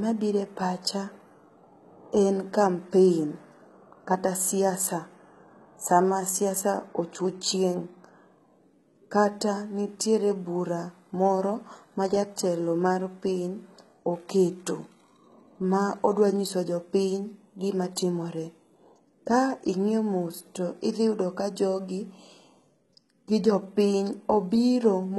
gimabire pacha en campaign kata siasa sama siasa ochu chieng' kata nitiere bura moro ma jatelo mar piny oketo ma odwanyiso jopiny gimatimore. Ka ing'iyo mos to idhiyudo ka jogi gi jopiny obiro